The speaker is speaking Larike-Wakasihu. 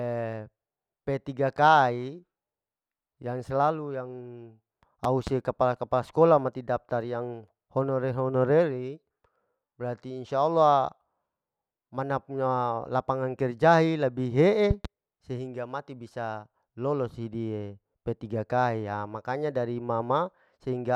p3k i, yang selalu yang au se kepala-kepala sekolah mati daptar, yang honere-honere'i berarti insya allah mana punya lapangan kerjai lebih he'e, sehingga mati bisa lolosi di p3k ha makanya dari ma ma sehingga